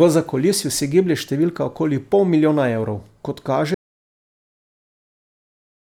V zakulisju se giblje številka okoli pol milijona evrov, kot kaže,